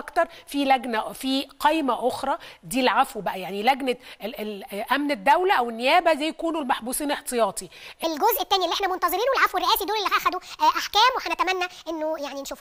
أكتر في لجنة في قايمة أخرى دي العفو بقى يعني لجنة أمن الدولة أو النيابة دي يكونوا المحبوسين احتياطي الجزء الثاني اللي احنا منتظرينه العفو الرئاسي دول اللي أخدوا آه، أحكام وحنتمنى وهنتمنى انه يعني نشوفهم